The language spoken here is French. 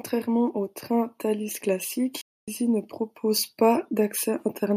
Contrairement aux trains Thalys classiques, Izy ne propose pas d'accès Internet